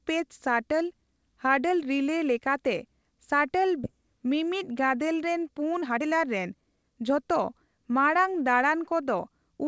page shuttle hurdle relay ᱞᱮᱠᱟᱛᱮ ᱥᱟᱴᱚᱞ ᱢᱤᱢᱤᱫ ᱜᱟᱫᱮᱞ ᱨᱤᱱ ᱯᱩᱱ ᱦᱟᱨᱰᱞᱚᱨ ᱨᱮᱱ ᱡᱷᱚᱛᱚ ᱢᱟᱲᱟᱝ ᱫᱟᱹᱲᱟᱱ ᱠᱚᱫᱚ